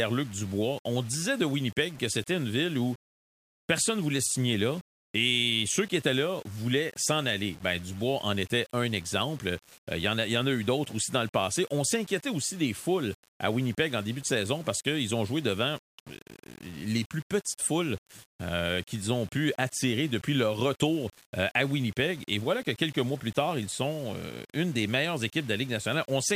Pierre-Luc Dubois, on disait de Winnipeg que c'était une ville où personne voulait signer là, et ceux qui étaient là voulaient s'en aller. Ben, Dubois en était un exemple. Il euh, y, en a, y en a eu d'autres aussi dans le passé. On s'inquiétait aussi des foules à Winnipeg en début de saison parce qu'ils ont joué devant euh, les plus petites foules euh, qu'ils ont pu attirer depuis leur retour à Winnipeg. Et voilà que quelques mois plus tard, ils sont une des meilleures équipes de la Ligue nationale. On